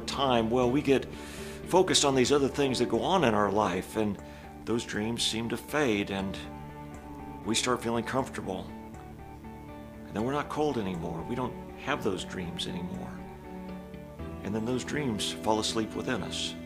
time, well, we get focused on these other things that go on in our life, and those dreams seem to fade, and we start feeling comfortable. And then we're not cold anymore. We don't have those dreams anymore. And then those dreams fall asleep within us